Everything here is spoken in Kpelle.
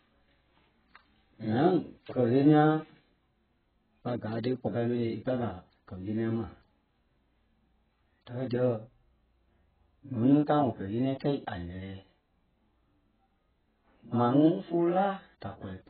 Ńyaŋ kɛ́ ɣeniɛi ɓa káa tí kwa pâi lónoi é pîlaŋ la kɛ́ ɣeniɛi ma. Da kɛ́ diɛ nuui ŋí káa wɔ̂ kɛ́ ɣeniɛi kɛ̂i a nɛ̂lɛɛ. Maa ŋuŋ vóloi láa da kɔlɔi